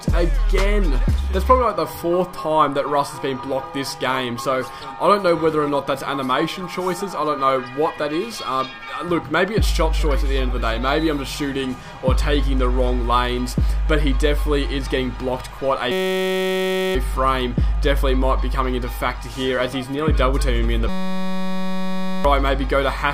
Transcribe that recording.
again. That's probably like the fourth time that Russ has been blocked this game. So I don't know whether or not that's animation choices. I don't know what that is. Um, look, maybe it's shot choice at the end of the day. Maybe I'm just shooting or taking the wrong lanes. But he definitely is getting blocked quite a frame definitely might be coming into factor here as he's nearly double teaming me in the Try maybe go to Hash